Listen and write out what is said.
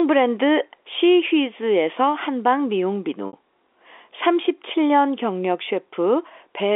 브랜드 시휘즈에서 한방 미용 비누, 37년 경력 셰프